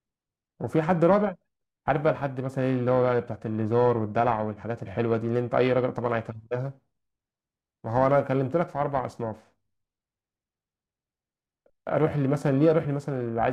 وفي حد رابع عارف بقى لحد مثلا ايه اللي هو بقى بتاعت الليزار والدلع والحاجات الحلوه دي اللي انت اي راجل طبعا هيتمناها ما هو انا كلمت لك في اربع اصناف اروح اللي مثلا ليه اروح اللي مثلا اللي عايزه